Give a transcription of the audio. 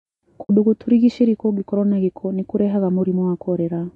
kũndũ gũtũrigicĩirie kũgĩkorwo na giko nĩ kũrehaga Mũrimũ wa korera.